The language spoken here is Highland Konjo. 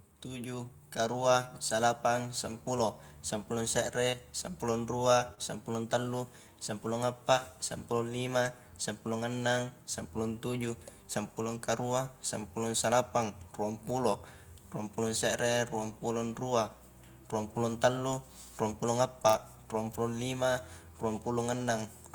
tuju, karua, salapang, sampulo, sampulong se're, sampulong rua, sampulong tallu, sampulong appa, sampulong lima, sampulong annang, sampulong tuju, sampulong karua, sampulong salapang, ruang pulo, ruang pulong se're, ruang pulong rua, ruang pulong tallu, ruang pulong appa, ruang pulong lima, ruang pulong annang,